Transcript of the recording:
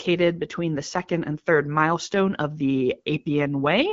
located between the second and third milestone of the Appian Way,